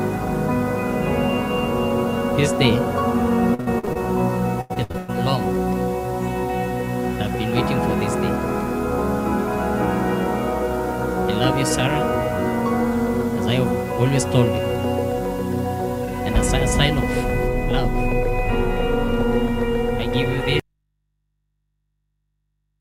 This day has been long. I've been waiting for this day. I love you, Sarah, as I have always told you. And as a sign of love, I give you this.